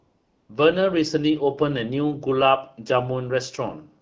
Verner recently opened a new Gulab Jamun Restaurant